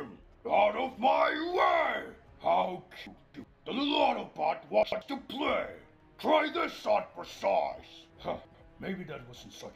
Out of my way! How cute! The little Autobot wants to play! Try this on for size! Huh, maybe that wasn't such